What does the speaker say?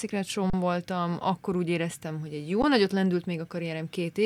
Secret show voltam, akkor úgy éreztem, hogy egy jó nagyot lendült még a karrierem két